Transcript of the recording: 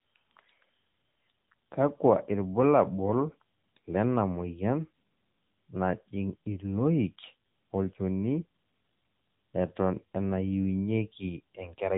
kakua irbulabol lenamoyian najing, iloik, olchoni eton enayiunyieki enkerai?